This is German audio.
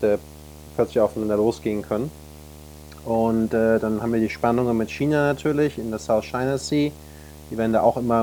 plötzlich aufeinander losgehen können. Und äh, dann haben wir die Spannungen mit China natürlich in der South China Sea. Die werden da auch immer